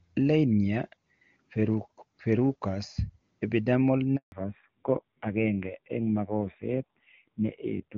linear verrucous epidermal nevus ko aeng'e eng' mokoseet ne etu